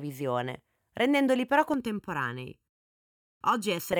visione, rendendoli però contemporanei, Oggi essere